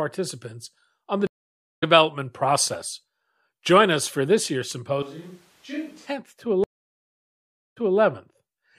participants on the development process. Join us for this year's symposium, June 10th to 11th.